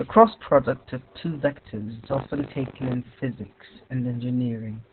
The cross product of two vectors is often taken in physics and engineering.